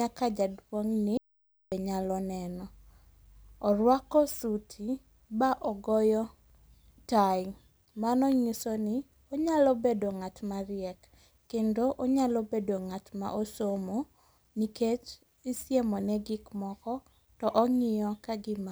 nyaka jaduong'ni nyalo neno. Orwako suti ba ogoyo tai, mano nyisoni onyalo bedo ng'at mariek, kendo onyalo bedo ng'atma osomo nikech isiemone gikmoko to ong'iyo kagima